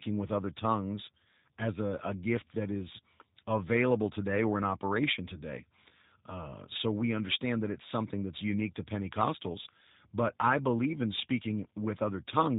with other tongues as a, a gift that is available today or in operation today. Uh, so we understand that it's something that's unique to Pentecostals, but I believe in speaking with other tongues.